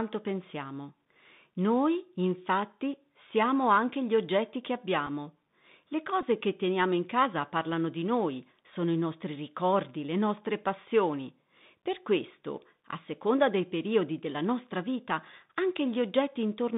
quanto pensiamo. Noi, infatti, siamo anche gli oggetti che abbiamo. Le cose che teniamo in casa parlano di noi, sono i nostri ricordi, le nostre passioni. Per questo a seconda dei periodi della nostra vita, anche gli oggetti intorno